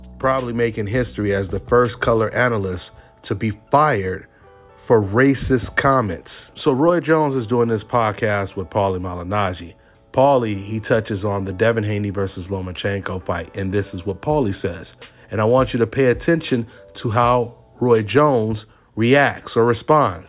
probably making history as the first color analyst to be fired for racist comments. So Roy Jones is doing this podcast with Paulie Malignaggi. Paulie, he touches on the Devin Haney versus Lomachenko fight, and this is what Paulie says. And I want you to pay attention to how Roy Jones reacts or responds.